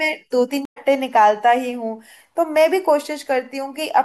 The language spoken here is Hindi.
मैं दो तीन घंटे निकालता ही हूँ तो मैं भी कोशिश करती हूँ कि